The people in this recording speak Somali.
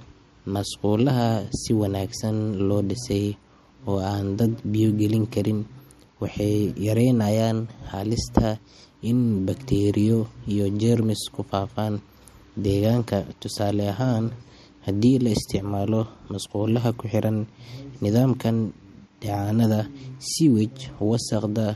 masqulaha si wanagsan lodisay oo an dad biyo galin karin waxey yarenayan halista bacteria jiyo permissable iney fafan danka tusale ahan hadi laistic malo masqulaha kuxiran nidhamkan ee daca nadha sidha wasaqdha